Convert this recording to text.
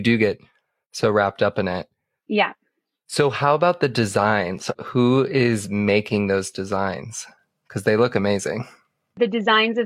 do get so wrapped up in it. Yeah. So, how about the designs? Who is making those designs? Because they look amazing. The designs of